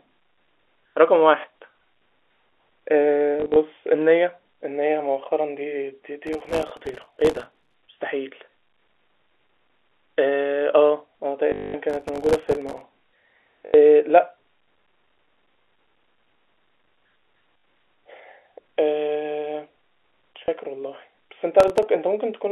رقم واحد آه بص النية النية مؤخرا دي دي, دي أغنية خطيرة ايه ده مستحيل اه اه آه، تقريبا كانت موجودة في فيلم اه آه، لا آه مش فاكر والله بس انت قصدك انت ممكن تكون